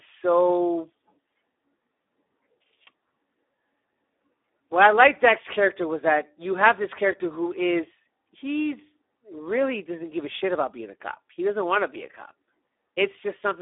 so. What I liked Jack's character was that you have this character who is he's really doesn't give a shit about being a cop. He doesn't want to be a cop. It's just something